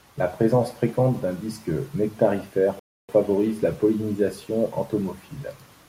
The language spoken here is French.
La présence fréquente d'un disque nectarifère favorise la pollinisation entomophile.